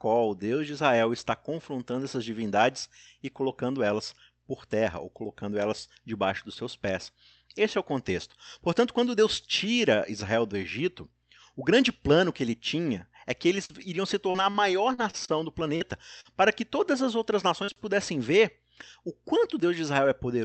Jacó, o Deus de Israel, está confrontando essas divindades e colocando elas por terra ou colocando elas debaixo dos seus pés. Esse é o contexto. Portanto, quando Deus tira Israel do Egito, o grande plano que ele tinha é que eles iriam se tornar a maior nação do planeta, para que todas as outras nações pudessem ver o quanto Deus de Israel é poderoso,